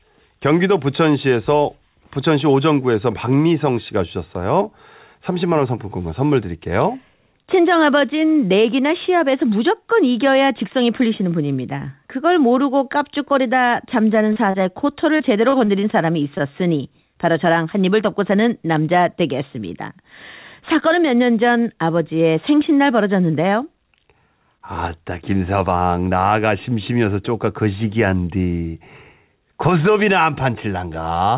경기도 부천시에서 부천시 오정구에서 박미성 씨가 주셨어요. 30만 원 상품권 선물 드릴게요. 친정아버진 내기나 시합에서 무조건 이겨야 직성이 풀리시는 분입니다. 그걸 모르고 깝죽거리다 잠자는 사자의 코털을 제대로 건드린 사람이 있었으니 바로 저랑 한 입을 덮고 사는 남자 되겠습니다. 사건은 몇 년 전 아버지의 생신날 벌어졌는데요. 아따 김서방 나가 심심해서 쪼까 거시기한디 고스톱이나 안판 칠란가?